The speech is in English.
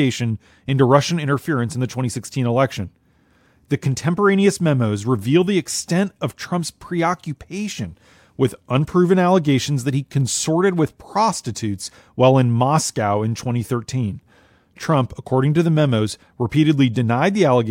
into Russian interference in the 2016 election. The contemporaneous memos reveal the extent of Trump's preoccupation with unproven allegations that he consorted with prostitutes while in Moscow in 2013. Trump, according to the memos, repeatedly denied the